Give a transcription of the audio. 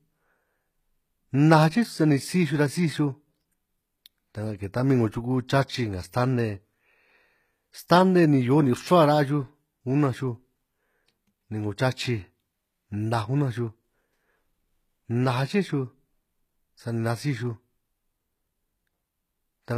naj aché xuj sani síj xuj ra' síj xuj, ta'nga ke ta min 'ngo chuku chachij nga stane ni hio nin' rruhua ra'a xuj, unanj xuj ni 'ngo chachij ni naj unanj xuj naj aché sani nasíj xuj, ta'nga